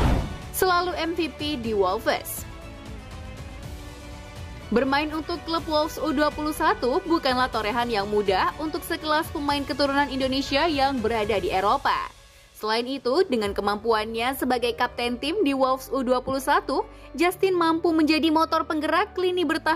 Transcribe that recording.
Lalu MVP di Wolves. Bermain untuk klub Wolves U21 bukanlah torehan yang mudah untuk sekelas pemain keturunan Indonesia yang berada di Eropa. Selain itu, dengan kemampuannya sebagai kapten tim di Wolves U21, Justin mampu menjadi motor penggerak lini bertahan